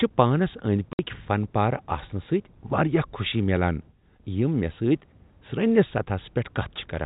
چھ پانس أندۍ پٔکۍ فن پارٕ آسنہٕ سۭتۍ واریاہ خوشی میلان یِم مےٚ سۭتۍ سٕرنِس سطحس پٮ۪ٹھ کتھ چھ کران